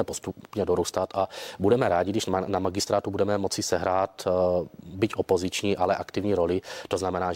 postupně dorůstat a budeme rádi, když na magistrátu budeme moci sehrát eh, byť opoziční, ale aktivní roli. To znamená,